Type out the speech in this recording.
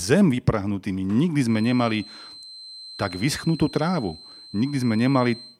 zem vyprahnutými. Nikdy sme nemali tak vyschnutú trávu, nikdy sme nemali